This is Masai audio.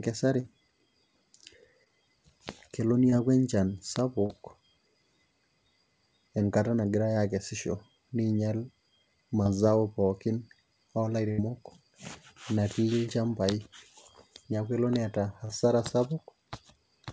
enkesare, kelo niaku enchan sapuk, enkata nagirae aakesisho, neing'ial, mazao pookin ilairemok, natii ilchampai. neeku elo neeta asara sapuk.